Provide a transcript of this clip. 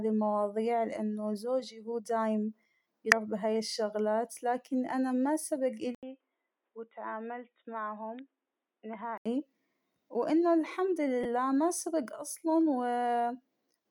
المواضيع ، لأنه زوجى هو دايماً يتصرف بهى الشغلات ، لكن أنا ما سبق إلى وتعاملت معهم نهائى ، وإن الحمد لله ما سبق اصلاً